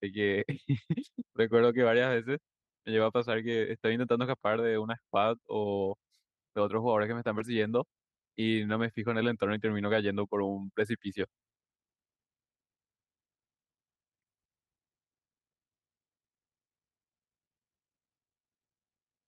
De que recuerdo que varias veces me llegó a pasar que estoy intentando escapar de una squad o de otros jugadores que me están persiguiendo y no me fijo en el entorno y termino cayendo por un precipicio.